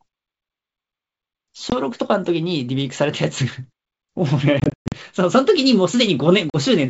小6とかの時にリメイクされたやつを俺はやってる。その、その時にもうすでに5年、5周年